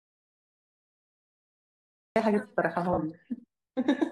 حاجه تفرحها لي